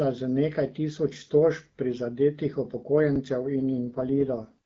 z nekaj tisoč tožb prizadetih upokojencev in invalidov.